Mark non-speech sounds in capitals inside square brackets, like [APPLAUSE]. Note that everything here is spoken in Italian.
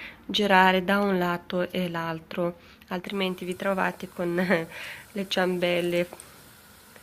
girare da un lato e l'altro altrimenti vi trovate con [LAUGHS] le ciambelle